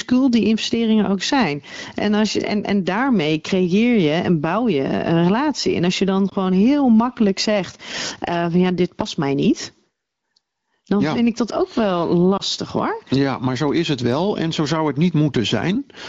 die investeringen ook zijn. En, als je, en, en daarmee creëer je en bouw je een relatie. En als je dan gewoon heel makkelijk zegt: eh, van ja, dit past mij niet. Dan vind ik dat ook wel lastig hoor. Ja, maar zo is het wel. En zo zou het niet moeten zijn.